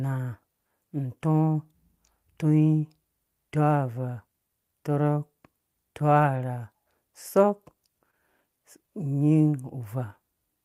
unaa utɔ tɔnyin tɔvaa tɔrɔk tɔrha sɔk unyin uvaa.